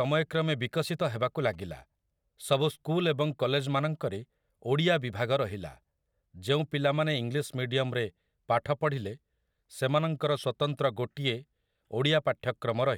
ସମୟକ୍ରମେ ବିକଶିତ ହେବାକୁ ଲାଗିଲା । ସବୁ ସ୍କୁଲ ଏବଂ କଲେଜମାନଙ୍କରେ ଓଡ଼ିଆ ବିଭାଗ ରହିଲା । ଯେଉଁ ପିଲାମାନେ ଇଲିଂଶ୍ ମିଡିୟମରେ ପାଠ ପଢ଼ିଲେ ସେମାନଙ୍କର ସ୍ୱତନ୍ତ୍ର ଗୋଟିଏ ଓଡ଼ିଆ ପାଠ୍ୟକ୍ରମ